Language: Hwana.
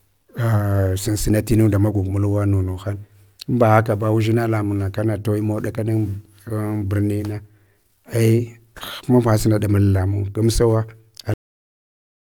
a sinsina timunda maguƙ mulwa nunuhan. Amba hakan udʒina lamung na kana toyinmawa dakane an bwrnina ei hmabhan suna damala lamun ei gamsawa allahan